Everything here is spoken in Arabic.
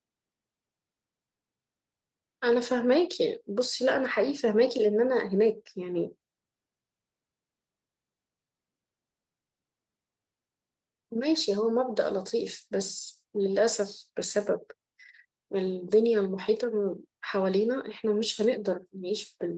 انا فهماكي بصي لا انا حقيقي فهماكي لان انا هناك يعني ماشي هو مبدأ لطيف بس للأسف بسبب الدنيا المحيطة حوالينا احنا مش هنقدر نعيش بال...